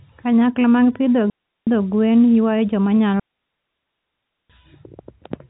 Kanyakla mag pidho pidho gwen, ywayo joma nyalo